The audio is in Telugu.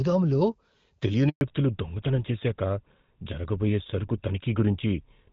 గోదాములో తెలియని వ్యక్తులు దొంగతనం చేశాకా జరగబోయే సరుకు తనిఖీ గురించి